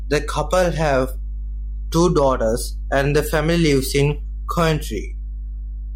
The couple have two daughters, and the family lives in Coventry.